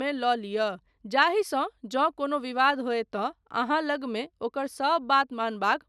लऽ लिअ जाहिसँ जँ कोनो विवाद होय तँ अहाँ लगमे ओकर सब बात मानबाक